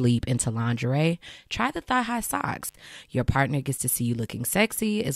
leap into lingerie, try the thigh high socks. Your partner gets to see you looking sexy as